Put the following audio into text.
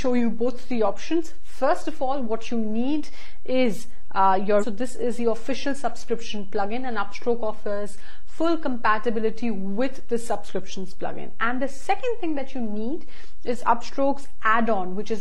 show you both the options. First of all, what you need is uh, your So this is the official subscription plugin and Upstroke offers full compatibility with the subscriptions plugin. And the second thing that you need is Upstroke's add-on, which is